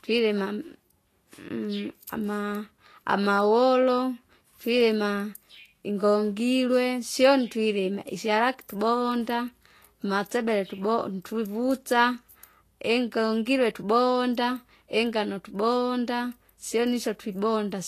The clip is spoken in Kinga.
twilima mmu- ama- amawolo, twilima ingongilwe syoni twilima isyallaki tubonda, masebele tubo- tuivutsa, ingongilwe tubonda, ingano tubonda, syoni isyo twibonda